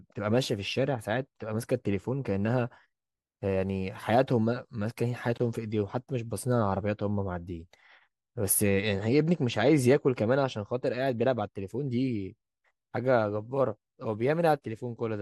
بتبقى ماشيه في الشارع ساعات بتبقى ماسكه التليفون كانها يعني حياتهم ما- ماسكين حياتهم في ايديهم حتى مش باصين على العربيات وهم معديين بس يعني هي ابنك مش عايز ياكل كمان عشان خاطر قاعد بيلعب على التليفون دي حاجه جباره هو بيعمل إيه على التليفون كل